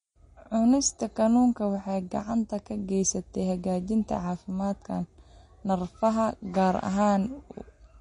Cunista kalluunka waxay gacan ka geysataa hagaajinta caafimaadka neerfaha, gaar ahaan